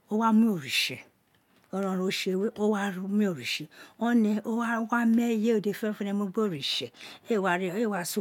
o wa ma oritse, aronron utse wee, oroa ma oritse o wa meye ro dede fenefene mu fbe oritse éé wa sen